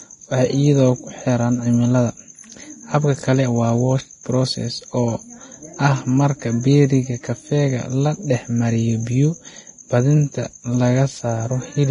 iyadoo ku xiran cimillada. Hab kale waa Washed process, oo ah marka berry-ga kafeega la dhex mariyo biyo, kadibna laga saaro